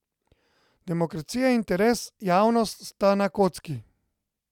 Demokracija in interes javnost sta na kocki.